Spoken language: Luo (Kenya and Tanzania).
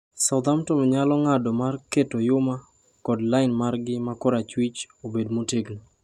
Southampton nyalo ng’ado mar keto Yuma kod line margi ma korachwich obed motegno.